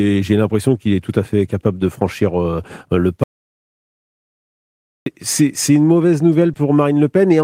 et j'ai l'impression qu'il est tout à fait capable de franchir le pas. c'est une mauvaise nouvelle pour Marine Le Pen, et